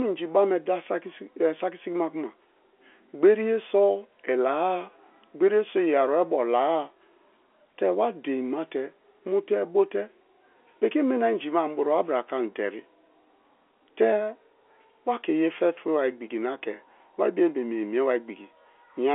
i̠nji ba me saki sigima ka ma gberi̠ye so i la-a gberi-ye so i̠ aruebo la-a te̠ wa dein mate mute bo te piki mina i̠nji̠ ma ani burua bra ke ani̠ deri te wake ye fefiwa igbiki na wari̠ we ye mie-mie ye mie wa igbi̠ki̠